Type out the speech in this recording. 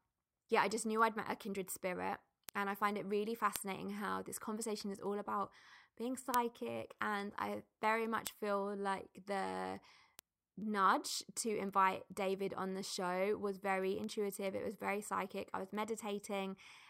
yeah, I just knew I'd met a kindred spirit. And I find it really fascinating how this conversation is all about being psychic. And I very much feel like the nudge to invite David on the show was very intuitive, it was very psychic. I was meditating